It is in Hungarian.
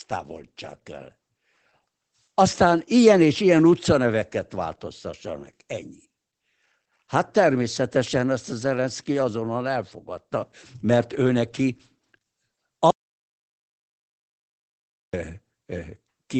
távolítsák el. Aztán ilyen és ilyen utcaneveket változtassanak. Ennyi. Hát természetesen ezt az Zelenszky azonnal elfogadta, mert ő neki az